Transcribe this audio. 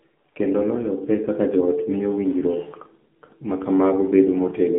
Kendo loyo pek kaka joot miyo winjruok ma kamago bedo motegno